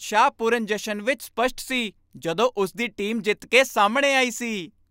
ਉਤਸ਼ਾਹਪੂਰਨ ਜਸ਼ਨ ਵਿੱਚ ਸਪੱਸ਼ਟ ਸੀ ਜਦੋਂ ਉਸ ਦੀ ਟੀਮ ਜਿੱਤ ਕੇ ਸਾਹਮਣੇ ਆਈ ਸੀ।